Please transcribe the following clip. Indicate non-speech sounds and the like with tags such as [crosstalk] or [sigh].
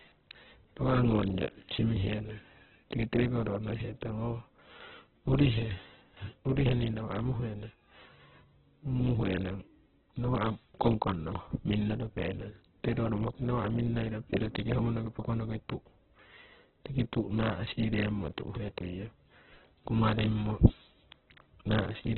nawa' ngongyo simihenong tiki teko ro nohihe tong oho urihe, urihe nii nawa' muhenong muheong [noise] nawa' kongkong noh minnorope nong tiki te ro romoki nawa' minnoiro piro tiki howonoki pokonoki tu'u. Tiki tu'u nasireemo tu'he tuiyong kumarimmo. nasiremmo